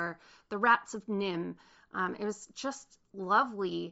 the rats of NIMH. Um, it was just lovely